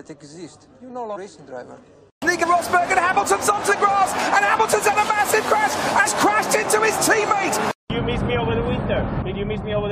that exists, you're no longer racing driver. Nico Rosberg and Hamilton's onto the grass, and Hamilton's had a massive crash, and he's crashed into his teammate. You missed me over the winter. Did you miss me over the